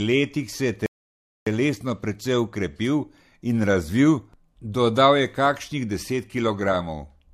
letih se je telesno precej okrepil in razvil, dodal je kakšnih deset kilogramov.